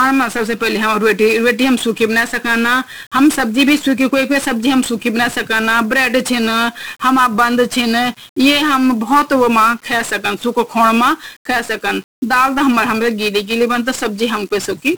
खाने कु सुरक्षित रूप म ग्रिल करण का कुछ सुझाव यो छन: साफ-सफाई: ग्रिल अर बर्तन अच्छे से धोण। तापमान ठीक राखण: मांस ठीक से पकाण खातिर सही तापमान राखण (पचत्तर °C तक)। अलग-अलग बर्तन: कच्चा मांस अर पक्यो मांस खातिर अलग बर्तन अर चिमटे प्रयोग करण। अच्छे से पकाण: मांस भली-भाँति पकण तलक ग्रिल म राखण, ताकि बैक्टेरिया मऱि जाल। तुरंत खाण: ग्रिल करेक खाना तुरंत खाण, ज्याद देर तक